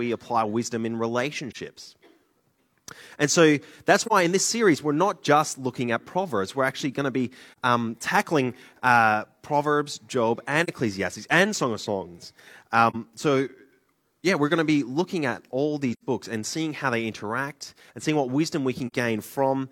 we apply wisdom in relationships? And so that's why in this series, we're not just looking at Proverbs. We're actually going to be um, tackling uh, Proverbs, Job, and Ecclesiastes, and Song of Songs. Um, so, yeah, we're going to be looking at all these books and seeing how they interact and seeing what wisdom we can gain from